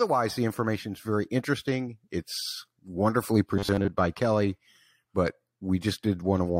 Otherwise, the information is very interesting. It's wonderfully presented by Kelly, but we just did want to warn